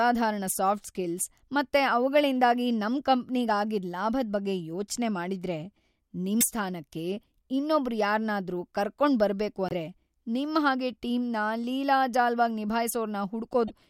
ಅಸಾಧಾರಣ soft skills ಮತ್ತೆ ಅವ್ಗಳಿಂದಾಗಿ ನಮ್‌ ಕಂಪ್ನಿಗ್‌ ಆಗಿದ್ದ್ ಲಾಭದ್‌ ಬಗ್ಗೆ ಯೋಚ್ನೆ ಮಾಡಿದ್ರೆ ನಿಮ್‌ ಸ್ಥಾನಕ್ಕೆ ಇನ್ನೊಬ್ರ್‌ ಯಾರ್ನಾದ್ರೂ ಕರ್ಕೊಂಡ್ಬರ್ಬೇಕು ಅಂದ್ರೆ ನಿಮ್ ಹಾಗೆ ಟೀಮ್‌ನ ಲೀಲಾಜಾಲವಾಗ್ ನಿಭಾಯ್ಸೋರ್ನ ಹುಡ್ಕೋದು